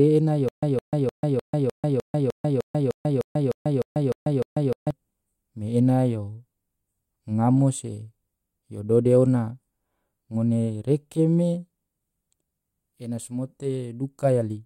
ena yo me ena yo ngamo se yo dode ona, ngone reke me ena somote duka yali.